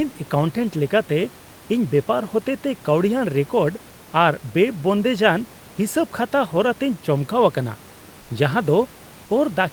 accountant ᱞᱮᱠᱟᱛᱮ, ᱤᱧ ᱵᱮᱯᱟᱨ ᱦᱚᱛᱮᱛᱮ ᱠᱟᱣᱰᱤᱭᱟᱱ ᱨᱮᱠᱚᱨᱰ ᱟᱨ ᱵᱮᱼᱵᱚᱱᱫᱮᱡᱟᱱ ᱦᱤᱥᱟᱹᱵᱼᱠᱷᱟᱛᱟ ᱦᱚᱨᱟ ᱛᱮᱧ ᱪᱚᱢᱠᱟᱣ ᱟᱠᱟᱱᱟ ᱡᱟᱦᱟᱸᱫᱚ ᱠᱚᱨ ᱫᱟᱹᱠᱷᱤᱞ